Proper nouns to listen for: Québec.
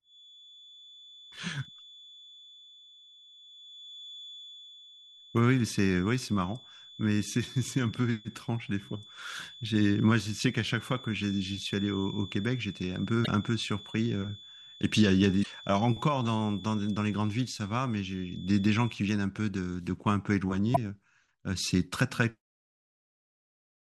Oui, oui, c'est oui, c'est marrant, mais c'est c'est un peu étrange des fois. J'ai, moi, je sais qu'à chaque fois que j'ai- j'y suis allé au, au Québec, j'étais un peu, un peu surpris. euh. Et puis, il y a, il y a des. Alors, encore dans, dans, dans les grandes villes, ça va, mais j'ai des, des gens qui viennent un peu de, de coins un peu éloignés. euh, c'est très, très